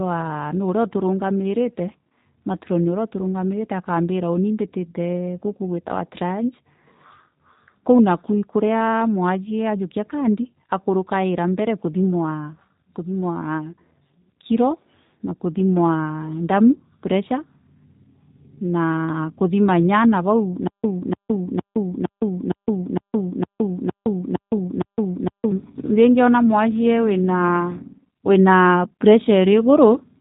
nûra ûtûrûngamirike mattoni ûra ûtûrûngamirie nkairwa ûni mbithe gûkû kûitagwa triage koû nakûo ikûra mwasie ajûkia kandi akûhûkaira mbere kûthimwa kiro na khûthimwa ndamû precha naa kûthima inya ana baû na ûringiona mwasie wina presha irigûrûû.